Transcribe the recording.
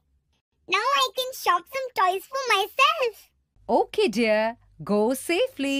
Now I can shop some toys for myself. Okay, dear. Go safely.